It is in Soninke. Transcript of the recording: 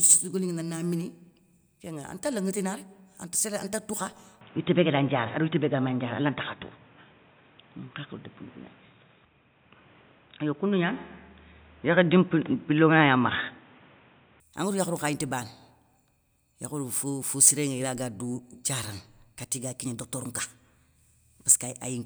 yité sou ga linŋi nda na mini, kénŋa an tala nŋwotina rék, ante séré anta tou kha yité bégara ndiara, ado yité bégama ndiara a lantakha tounou, nhakhilou dépou nou kou gna kiniŋa. Yo koundou gnani yékh doun mpilo nganagna makha, angati yakharou nkha i nti bana, yakharou fo fosirénŋéy iraga dou diarana kati ga kignéné doktorou nka, passkayi ayi